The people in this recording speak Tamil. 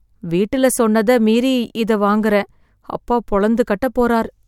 வீட்டுல சொன்னத மீறி இத வாங்குறேன். அப்பா பொளந்து கட்டப்போறார்.